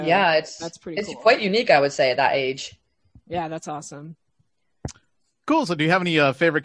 yeah it's that's pretty it's cool. quite unique i would say at that age yeah that's awesome cool so do you have any uh, favorite